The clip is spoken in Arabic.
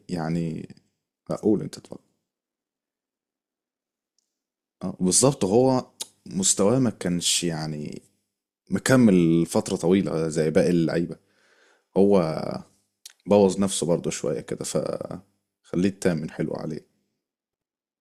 يعني اقول انت اتفضل اه بالظبط هو مستواه ما كانش يعني مكمل فتره طويله زي باقي اللعيبه هو بوظ نفسه برضه شويه كده ف خليه التامن حلو عليه